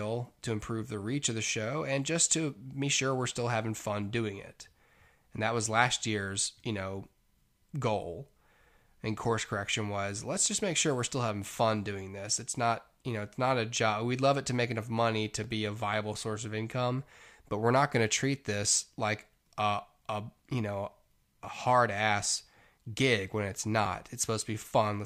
to improve the reach of the show, and just to be sure we're still having fun doing it. And that was last year's, you know, goal and course correction was let's just make sure we're still having fun doing this. It's not, you know, it's not a job. We'd love it to make enough money to be a viable source of income, but we're not going to treat this like a, a, you know, a hard ass gig when it's not. It's supposed to be fun. Let's